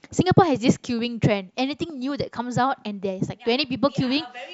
Singapore has this queuing trend anything new that come out and there is like twenty people queuing